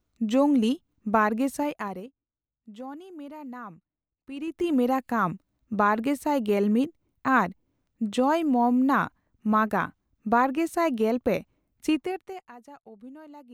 ), ᱡᱚᱝᱜᱞᱤ ( ᱵᱟᱨᱜᱮᱥᱟᱭ ᱟᱨᱮ ), ᱡᱚᱱᱤ ᱢᱮᱨᱟ ᱱᱟᱢ ᱯᱤᱨᱤᱛᱤ ᱢᱮᱨᱟ ᱠᱟᱢ ( ᱵᱟᱨᱜᱮᱥᱟᱭ ᱜᱮᱞ ᱢᱤᱛ ) ᱟᱨ ᱡᱚᱭᱚᱢᱚᱢᱱᱟ ᱢᱟᱜᱟ (ᱵᱟᱨᱜᱮᱥᱟᱭ ᱜᱮᱞ ᱯᱮ ) ᱪᱤᱛᱟᱹᱨᱛᱮ ᱟᱡᱟᱜ ᱚᱵᱷᱤᱱᱚᱭ ᱞᱟᱹᱜᱤᱫ